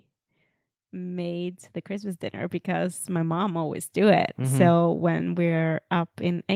made the Christmas dinner because my mom always do it. Mm-hmm. So when we're up in